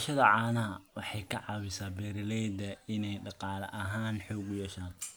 caanaha waxay ka caawisaa beeralayda inay dhaqaale ahaan xoog yeeshaan.